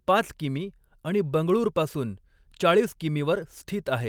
पाच किमी आणि बंगळुरपासून चाळीस किमीवर स्थित आहे.